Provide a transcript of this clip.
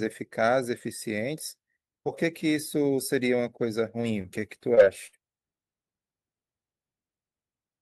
eficazes, eficientes. Por que que isso seria uma coisa ruim? O que é que tu acha?